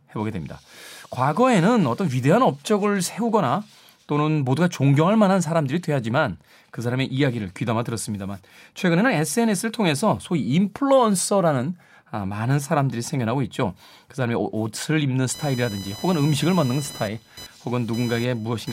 해보게 됩니다. 과거에는 어떤 위대한 업적을 세우거나 또는 모두가 존경할 만한 사람들이 돼야지만 그 사람의 이야기를 귀담아 들었습니다만 최근에는 SNS를 통해서 소위 인플루언서라는 아, 많은 사람들이 생겨나고 있죠. 그 사람의 옷을 입는 스타일이라든지 혹은 음식을 먹는 스타일 혹은 누군가에게 무엇인가